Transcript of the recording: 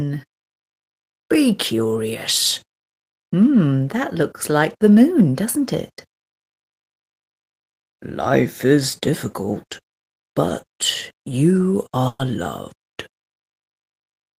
Be curious. Hmm, that looks like the moon, doesn't it? Life is difficult, but you are loved.